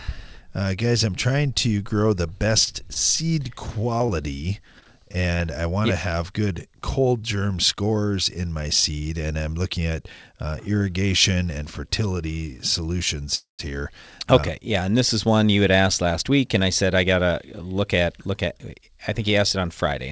uh, guys, I'm trying to grow the best seed quality and I want to have good cold germ scores in my seed. And I'm looking at uh, irrigation and fertility solutions here. Uh, okay, yeah, and this is one you had asked last week, and I said I gotta look at look at. I think he asked it on Friday,